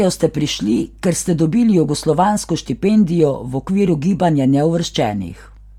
ste prišli, ker ste dobili jugoslovansko štipendijo v okviru gibanja neuvrščenih.